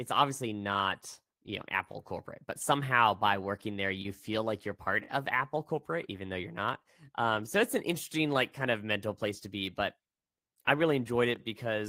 it's obviously not you know apple corporate but somehow by working there you feel like you're part of apple corporate even though you're not um, so it's an interesting like kind of mental place to be but i really enjoyed it because